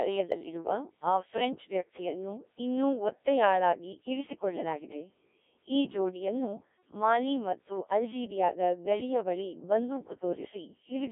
ಹರೆಯದಲ್ಲಿರುವ ಆ ಫ್ರೆಂಚ್ ವ್ಯಕ್ತಿಯನ್ನು ಇನ್ನೂ ಒತ್ತೆಯಾಳಾಗಿ ಇರಿಸಿಕೊಳ್ಳಲಾಗಿದೆ; ಈ ಜೋಡಿಯನ್ನು ಮಾಲಿ ಮತ್ತು ಅಲ್ಜೀರಿಯಾದ ಗಡಿಯ ಬಳಿ ಬಂದೂಕು ತೋರಿಸಿ